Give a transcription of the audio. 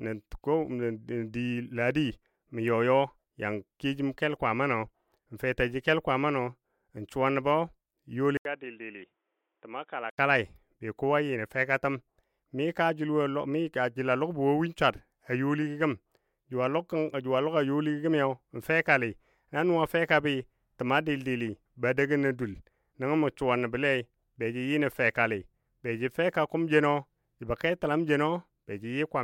nəndi ladi mə yɔ yɔ yan kiyo jim kel kwaamana, n fetaji kel kwaamanɔ n suwa nəbɔ youli ga dɨl dɨli təma kala kalai be kowa yɨ nə fekatəm mi kaajəl jəl a lʊkbɔ wo win swar youli gɔ gəm, jʊ a lʊk a youligɔ gəmi fekali na nʊ a fekabɨ təma dɨl dɨli ba dougən nə dul nəngɔ mə suwa nəbɔ lei be ja yɨ nən fekali be jə fɛka kum jenɔ jəbɔ ketəlam jənɔ. Jə yi kwami